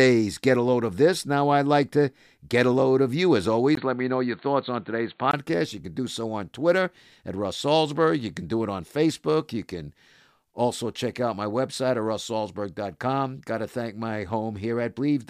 today's Get a Load of This. Now, I'd like to get a load of you. As always, let me know your thoughts on today's podcast. You can do so on Twitter at Russ Salzberg. You can do it on Facebook. You can also check out my website at russsalzberg.com. Got to thank my home here at